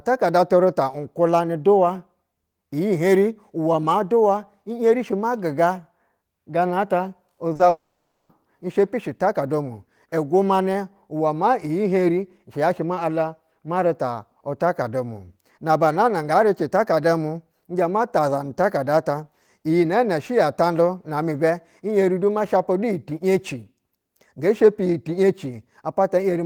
atakada tur eta a kaka ni duwa iyi hen in yim shi ma giga yana ta uzawa nshɛpi shi tehadu me igumanɛ uwe ma iyihem shɛ zhe ma ala ma rita uta hada mo na a hana nga recɛ takallu mu nzhe mota aza nu takada ta iyi nene shɛ yi ya tundu na amɛ ben yeri du ma shapa du yi tiye ci nge shepi yiti yeci apata erima